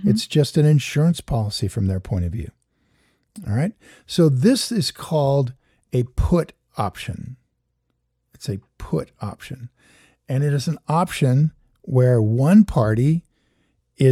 It's just an insurance policy from their point of view. All right. So this is called a put option. It's a put option. And it is an option where one party is